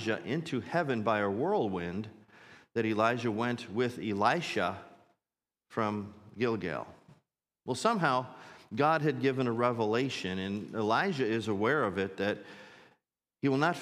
into heaven by a whirlwind that Elijah went with Elisha from Gilgal. Well, somehow God had given a revelation, and Elijah is aware of it, that he will not